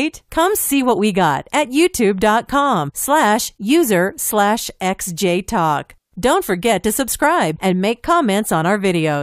Come see what we got at youtube.com slash user slash xjtalk. Don't forget to subscribe and make comments on our videos.